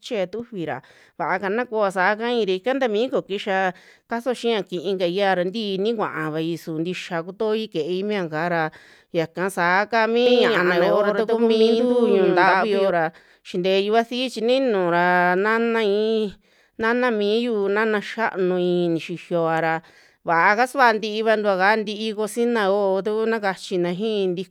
lechea tufira vaaka na koa saa kaai ra ika ntaa mi ko kixa caso xia kiikaira ntii ini kuaavai su ntixa kutoi kei miakara yaka saa ka mi ña'ana yoo ra takuu miintu ñiu'u ntavi yoora xintee yiuvasii chininura nanai, nana miyu, nana xiaanui nixiovara vaa kasua ntii vantuaka, ntii cocina yoo taku na kachina xii